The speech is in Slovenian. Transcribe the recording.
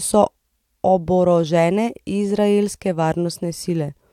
so oborožene izraelske varnostne sile.